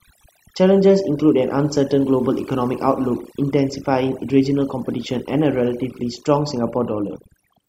challenges include an uncertain global economic outlook intensifying regional competition and a relatively strong Singapore dollar